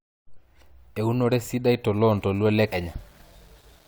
eunore sidai toloontoluo Le kenya